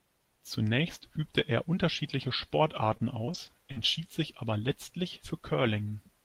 Zunächst übte er unterschiedliche Sportarten aus, entschied sich aber letztlich für Curling.